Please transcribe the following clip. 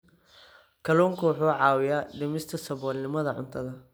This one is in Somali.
Kalluunku wuxuu caawiyaa dhimista saboolnimada cuntada.